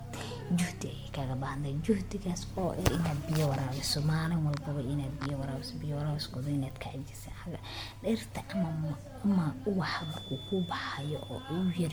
Juhde ay kaaga baahan tahay jahdigas oo ah inay biyo rawiso maalmo, waan kuugu iney biyo rawiso. Biyo rawisko si netka ajis ah. Dhirta ama umma u wadaagu wuxuu bahayo uu